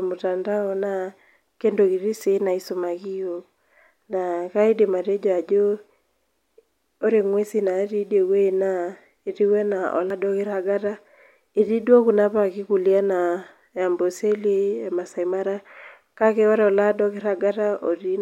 ormtandao naa kentokiting si naisumaki yiok. Naa kaidim atejo ajo ore ng'uesin natii idie woi naa etiu enaa olado kirragata, etii duo kuna paki kulie naa amboseli, masai mara, kake ore olaado kirragata otii